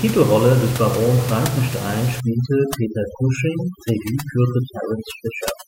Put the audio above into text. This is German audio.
Titelrolle des Baron Frankenstein spielt Peter Cushing, Regie führte Terence Fisher.